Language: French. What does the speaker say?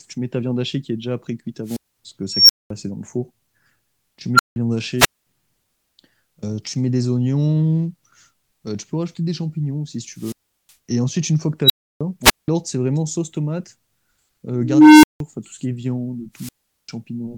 tu mets ta viande hachée qui est déjà pré-cuite parce que assez dans le four. Tu mets viande hachée, euh, tu mets des oignons, euh, tu peux rajouter des champignons aussi si tu Et ensuite, une fois que tu en l'ordre, c'est vraiment sauce tomate, euh, enfin tout ce qui est viande, champignons,